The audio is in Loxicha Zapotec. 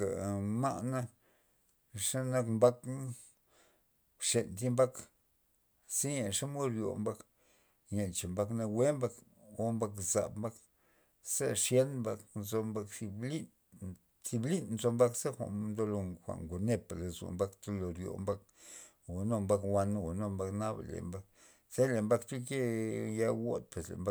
Ma'na xe nak mbak na bxen thi mbak, ze len xomod ryo mbak len cha mbak nawue mbak o mbak zab mbak, ze zyen mbak ze nchak mbak thib lin thib liz nzo mbak za ngonepa lozo mbat tolo ryo mbak gonu mbak wan gonu mbak naba le mbak ze le mbak tyoke ya god pues le mbak